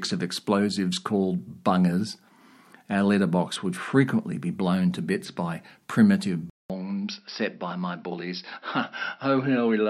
of explosives called bungers. Our letterbox would frequently be blown to bits by primitive bombs set by my bullies. oh, how we